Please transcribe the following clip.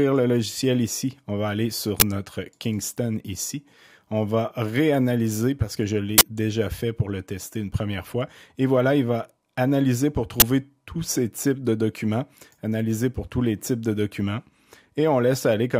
le logiciel ici. On va aller sur notre Kingston ici. On va réanalyser parce que je l'ai déjà fait pour le tester une première fois. Et voilà, il va analyser pour trouver tous ces types de documents, analyser pour tous les types de documents et on laisse aller comme